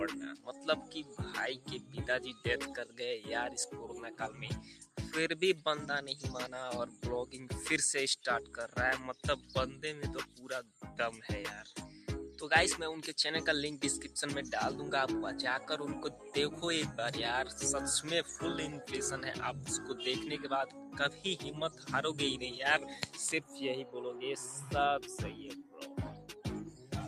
पड़ना मतलब कि भाई के पिताजी डेथ कर गए यार इस कोरोना काल में फिर भी बंदा नहीं माना और ब्लॉगिंग फिर से स्टार्ट कर रहा है मतलब बंदे में तो पूरा दम है यार तो गाइस मैं उनके चैनल का लिंक डिस्क्रिप्शन में डाल दूंगा आप जाकर उनको देखो एक बार यार सच में फुल इन्फ्लेशन है आप उसको देखने के बाद कभी हिम्मत हारोगे ही नहीं यार सिर्फ यही बोलोगे सब सही है